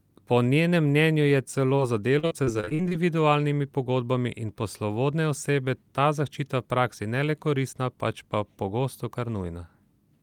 Po njenem mnenju je celo za delavce z individualnimi pogodbami in poslovodne osebe ta zaščita v praksi ne le koristna, pač pa pogosto kar nujna!